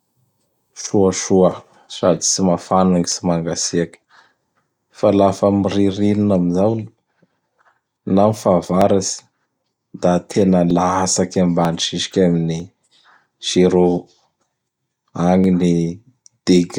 soasoa sady tsy mafan gn tsy mangatsiaky. Fa lafa am ririnina am zao na fahavaratsy; da tena latsaky ambany zisky amin'ny zero agny ny degre